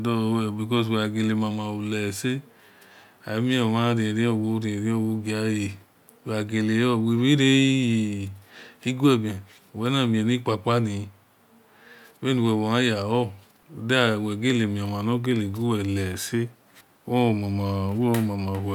because we mama wo le-ese-amie omhan ghu rierie wil bhi yi gueben wel na mie ni-kpa-pani bhenu wel yaya loo de wel bha gele miomhan nor gu-wel he-esei olole